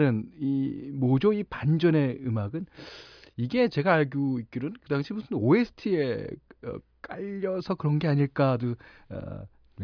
다른 이 모조 이 반전의 음악은 이게 제가 알고 있기로는 그 당시 무슨 OST에 어, 깔려서 그런 게 아닐까도 어,